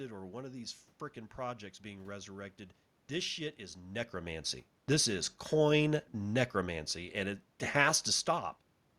or one of these freaking projects being resurrected, this shit is necromancy. This is coin necromancy and it has to stop.